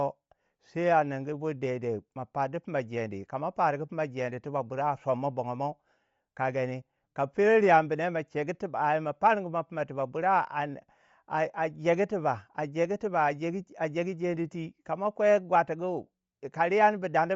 sai a ningu bur dede puma pardi puma jeni ka ma pargu puma jeni, kama pargi pumaa jeni tubak bur a somma bogon mwai. Ka gani ka fer riyanbune ma chegu tubak. ma farguma fina tubak bur a- a- a jegu tuba, a jegu tiba a jegu a jegu jenitue. Kama kwai watugu ka riyanbu